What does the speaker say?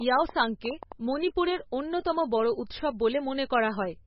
ইয়াওসাংকে, মণিপুরের অন্যতম বড় উৎসব বলে মনে করা হয়।